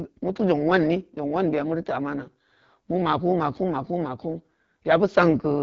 meu teu zong wanne zong wanbene muti ta mana meu ma ku-maku-maku-maku ya beu sang keu